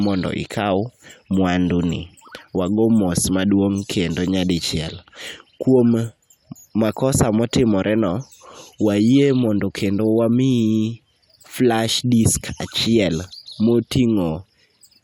mondo ikaw mwanduni. Wago mos maduong' kendo nyadichiel, kuom makosa motimoreno, wayie mondo kendo wamiyi flash disk achiel motingo